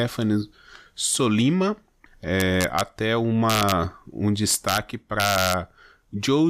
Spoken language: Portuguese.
Stephanie Solima, é, até uma, um destaque para Jodie